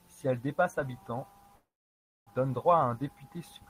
si elle dépasse habitants, donne droit à un député